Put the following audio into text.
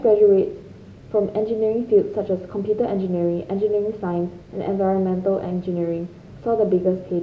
graduates from engineering fields such as computer engineering engineering science and environmental engineering saw the biggest pay